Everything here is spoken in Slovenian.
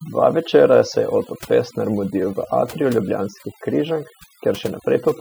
Dva večera se je Oto Pestner mudil v atriju ljubljanskih Križank, kjer še naprej